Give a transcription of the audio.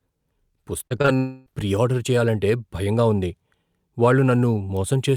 పుస్తకాన్ని pre order చేయాలంటే భయంగా ఉంది, వాళ్ళు నన్ను మోసం